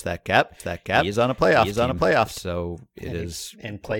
that gap, he is on a playoff team. So it and is, and plays